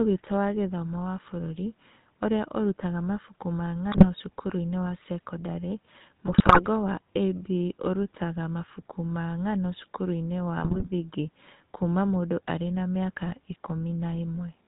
witũ wa gĩthomo wa bũrũri, ũrĩa ũrutaga mabuku ma ngano cukuru-inĩ wa cekondarĩ, mũbango wa ĩB ũrutaga mabuku ma ngano cukuru-inĩ wa mũthingi kuma mũndũ arĩ na mĩaka ikũmi na ĩmwe.